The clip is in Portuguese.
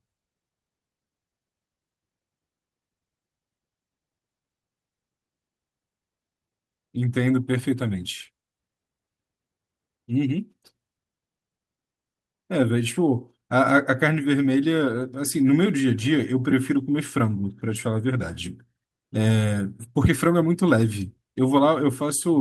Entendo perfeitamente. Uhum. É, velho, tipo, a, a a carne vermelha, assim, no meu dia a dia, eu prefiro comer frango, pra te falar a verdade. É, porque frango é muito leve. Eu vou lá, eu faço,